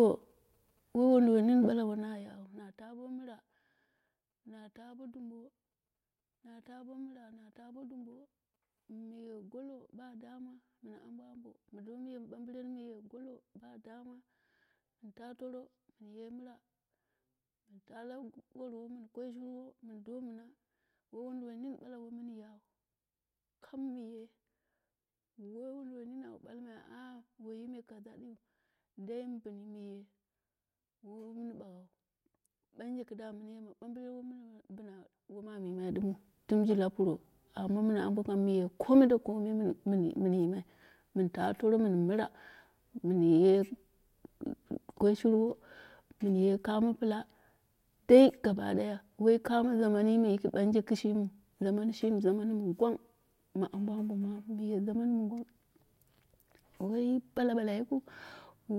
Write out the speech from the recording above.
woi wuduwoi nini ɓala woi na yaau, na ta bo mɨra, na ta bod umbo, na ta bo mɨra, na ta bo dumbo, naye golo badama na ambo ambo mɨ domu mɨye ɓambɨren mɨye golo badama mɨn ta toro mɨnye mɨra, mɨn ta la worwo mɨn koi shurwo, mɨn do mɨna, woi wunduwoi nini ɓala woi mɨn yaau. Kap mɨye woiwunduwoi nini au ɓalmai aa woi me kaza ɗiu, dai mɨ bɨni mɨye, woi mɨn bagahu, ɓanje kɨda mɨ yemu ɓamren woi mɨn bɨna wom am yimai ɗimɨu, dɨmji laputo amma mɨn ambo mɨye kome dokomei mɨn mɨn mɨn ta toro mɨn mɨra mɨnye ye koi shurwo, mɨnye kumo pɨla, dsai gaba ɗaya, woi kam jamanii me yiki kɨshimiu bɨla, mɨn shen jaman mɨ gwang ma ambo ambo manu mɨye jaman mɨ gwang woi ɓala ɓala yikɨu,